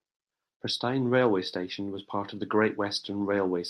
Presteign railway station was part of the Great Western Railway